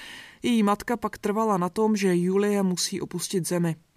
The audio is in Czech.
Její matka pak trvala na tom, že Julie musí opustit zemi.